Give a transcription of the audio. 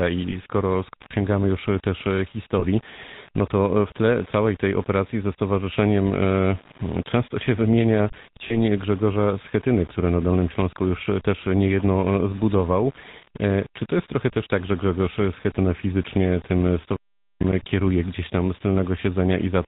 i skoro, sięgamy już e, też e, historii, no to w tle całej tej operacji ze stowarzyszeniem często się wymienia cień Grzegorza Schetyny, który na Dolnym Śląsku już też niejedno zbudował. Czy to jest trochę też tak, że Grzegorz Schetyna fizycznie tym kieruje gdzieś tam z tylnego siedzenia i za